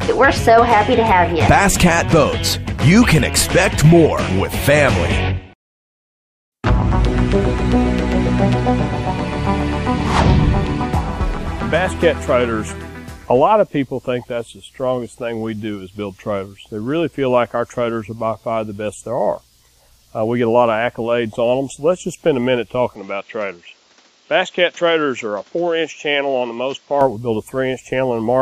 We're so happy to have you. Basscat Boats. You can expect more with family. Basscat trailers, a lot of people think that's the strongest thing we do is build trailers. They really feel like our trailers are by far the best there are. Uh, we get a lot of accolades on them. So let's just spend a minute talking about traders. Basscat traders are a four inch channel on the most part. We build a three inch channel in